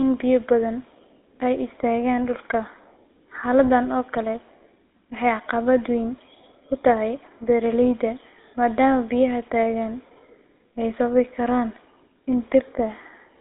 in biyo badan ay istaagaan dhulka. Xaaladdan oo kale waxay caqabad weyn ku tahay beeraleyda, maadaama biyaha taagan ay sababi karaan in dhirta